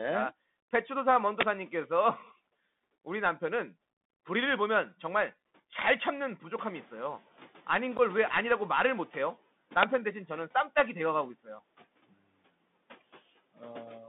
자, 배추도사 먼도사님께서 우리 남편은 불의를 보면 정말 잘 참는 부족함이 있어요. 아닌 걸 왜 아니라고 말을 못해요? 남편 대신 저는 쌈딱이 되어가고 있어요. 음, 어,